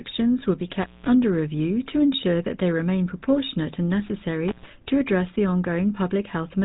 restrictions will be kept under review to ensure that they remain proportionate and necessary to address the ongoing public health